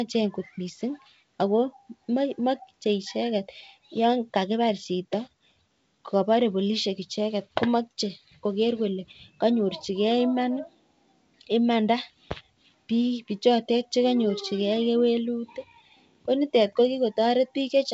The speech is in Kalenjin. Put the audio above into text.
kot mising ako machei icheket yon kakipar chito kaparei polishek icheket komachei koker kole kanyorchikei imanit, imanda biik ichotet che kanyorchigei kewelutik. Ko nitet ko kikotoret biik chechan'g